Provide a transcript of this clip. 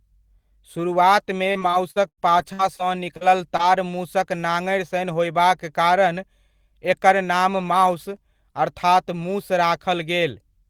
सुरुआतमे माउसक पाछासँ निकलल तार मुसक नङड़ि सन होयबाक कारण, एकर नाम माउस अर्थात मुस राखल गेल।